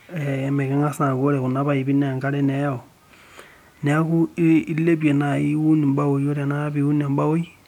emeekeng'asa naaku ore kuna paipi naa enkare eyau, neeku ilipie naai iun imbaoi ore tenakata piiun imbaoi